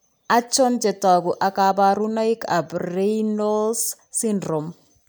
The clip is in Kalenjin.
Achon chetogu ak kaborunoik ab reynolds syndrome